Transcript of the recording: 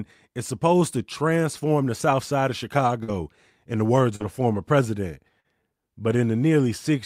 it's supposed to transform the south side of Chicago, in the words of the former president. But in the nearly six